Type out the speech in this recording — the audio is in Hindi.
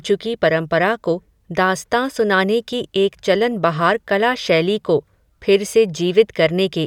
चुकी परम्परा को, दास्ताँ सुनाने की एक चलन बहार कला शैली को, फिर से जीवित करने के